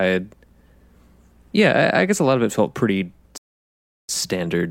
I had, yeah, I, guess a lot of it felt pretty standard